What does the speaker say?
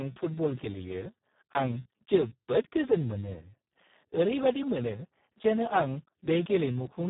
Football गेलेयो, आं जोबोद गोजोन मोनो। ओरैबायदि मोनो, जेन आं बे गेलेमुखौनो